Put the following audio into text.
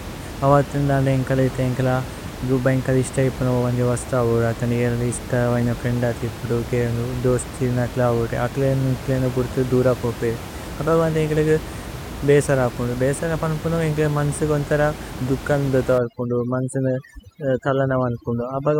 അവഥന് ഥന്ദ ഏന്കേലേ ഇഥേ ഏന്കേല ബൈന്കര। ഇശ്ത ഇപുന ഉവന്ജു വസ്തു അവോദു ഥനേ ഏന്കേലേ ഇശ്ത। വയ്ന ഫ്രേന്ദ തിപുദു ദോസ്തി നകല അവോദു ഏന്കേലേ ഏന്കേലേ। ഏന ബുര്ഥു ദുര പോപേ അപ ഗവന്തേ ഏന്കേലേ ബേസര അപുന്ദു। ഭേസര അപനുപുന്ദു ഏന്കേലേ മന്സു കോന്ഥര ദുക്കന ദോഥോ। അപുന്ദു മന്സനേ ഥല്ലന വന്പുന്ദു അപ